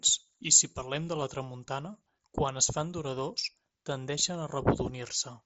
i si parlem de la tramuntana, quan es fan duradors, tendeixen a rebordonir-se.